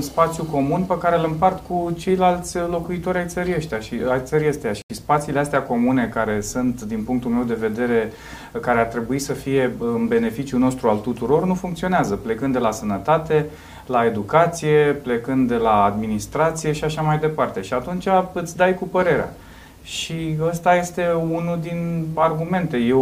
spațiu comun pe care îl împart cu ceilalți locuitori ai țării ăștia și, ai țării astea. și spațiile astea comune care sunt, din punctul meu de vedere, care ar trebui să fie în beneficiul nostru al tuturor, nu funcționează, plecând de la sănătate, la educație, plecând de la administrație și așa mai departe. Și atunci îți dai cu părerea. Și ăsta este unul din argumente. Eu